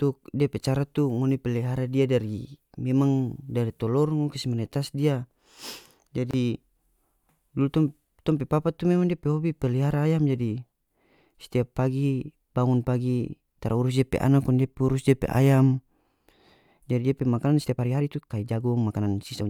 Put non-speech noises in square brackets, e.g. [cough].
dia pe cara tu ngoni pelihara dia dari memang dari tolor ngoni kase menetas dia [noise] jadi dulu tong tong pe papa tu memang dia pe hobi pelihara ayam jadi setiap pagi bangun pagi tara urus depe anak kong dia pi urus depe ayam jadi dia pe makanan setiap hari-hari tu kaya jagung makanan sisah